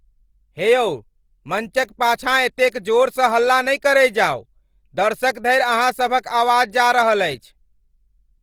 हे यौ, मञ्चक पाछाँ एतेक जोरसँ हल्ला नहि करै जाउ। दर्शक धरि अहाँ सभक आवाज जा रहल अछि।